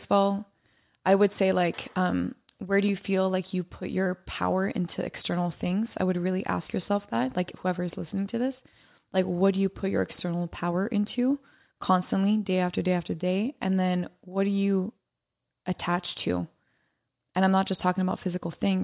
of all, I would say, like, um, where do you feel like you put your power into external things? I would really ask yourself that, like, whoever is listening to this, like, what do you put your external power into constantly, day after day after day? And then what do you attach to? and I'm not just talking about physical things,